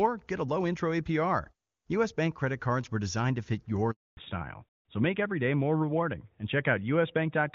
or get a low intro APR. U.S. Bank credit cards were designed to fit your lifestyle. So make every day more rewarding and check out usbank.com